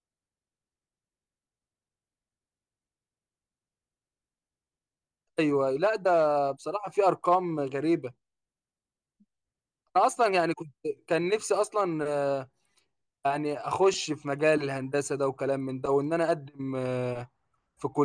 ايوه لا ده بصراحه في ارقام غريبه انا اصلا يعني كنت كان نفسي اصلا آه، يعني اخش في مجال الهندسه ده وكلام من ده وان انا اقدم آه، في